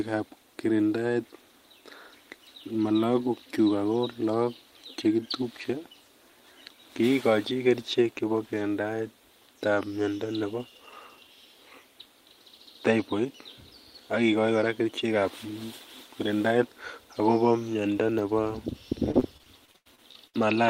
kirindaet mo lokokyuk ako lakoko chekitupche, kikikochi kerichek chebo kirindaetab miando nebo, Typhoid, akikochi kora kerichekab kirindaet akobo miando nebo malaria,